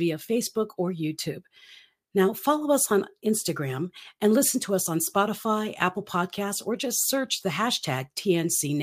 via Facebook or YouTube. Now, follow us on Instagram and listen to us on Spotify, Apple Podcasts, or just search the hashtag TNC